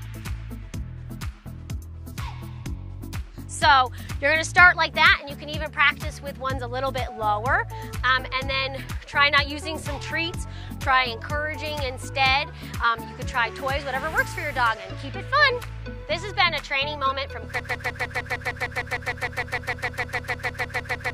So you're gonna start like that and you can even practice with ones a little bit lower um, and then try not using some treats try encouraging instead. Um, you could try toys, whatever works for your dog, and keep it fun. This has been a training moment from Critter